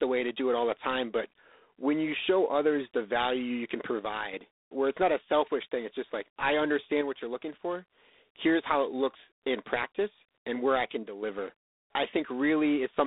the way to do it all the time. But when you show others the value you can provide, where it's not a selfish thing, it's just like, I understand what you're looking for. Here's how it looks in practice and where I can deliver. I think really is